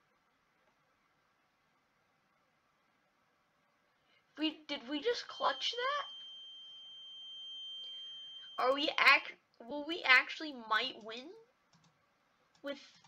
We did we just clutch that? Are we act will we actually might win with